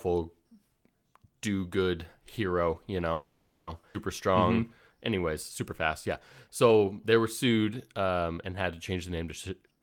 powerful do good hero, you know, super strong. Mm-hmm. Anyways, super fast. Yeah. So they were sued um, and had to change the name to sh-